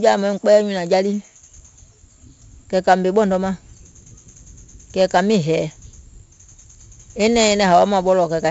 jaȧ hmɔ̀ɔ̀iŋ mìŋ kpɛɛyɛ̀ nyùnȧŋ ja lii, kɛ̀ kȧ ɓèmè ɓɔ̀nɔ mȧŋ kɛ̀ kȧ miŋ hɛ̀ɛ̀, e nɛ̀ɛŋ nyɛnɛŋ hȧwa mȧŋ ɓɔlɔ̀ɔ̀ kɛ̀ kȧiŋ